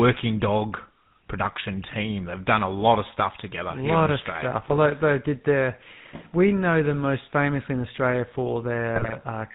working dog production team. They've done a lot of stuff together here in Australia. A lot of stuff. They did their. We know them most famously in Australia for their uh,